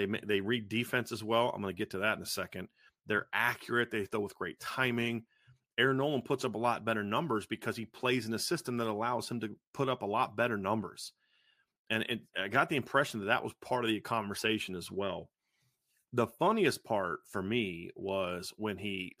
They they read defense as well. I'm going to get to that in a second. They're accurate. They throw with great timing. Aaron Noland puts up a lot better numbers because he plays in a system that allows him to put up a lot better numbers. And it, I got the impression that that was part of the conversation as well. The funniest part for me was when he